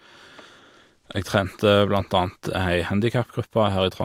Jeg trente blant annet ei handikap-gruppe her i